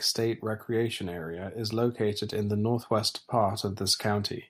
State Recreation Area is located in the northwest part of this county.